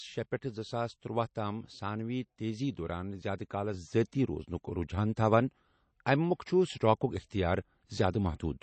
شے پٮ۪ٹھٕ زٕ ساس تٔرُوَہ تام 'ثانوی تیزی'دوران زِیٛادٕ کالَس ذٲتی روزنُکھ رجحان تھاوان، اَمی مۄکھٕ چھُ سٹاکُک اختیار زِیٛادٕ محدوٗد۔